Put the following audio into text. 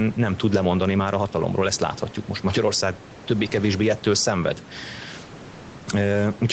nem tud lemondani már a hatalomról. Ezt láthatjuk most Magyarország többé-kevésbé ettől szenved.